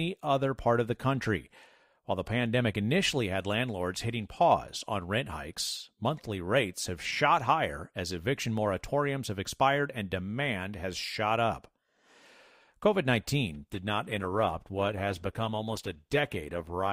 any other part of the country, while the pandemic initially had landlords hitting pause on rent hikes, monthly rates have shot higher as eviction moratoriums have expired and demand has shot up. COVID 19 did not interrupt what has become almost a decade of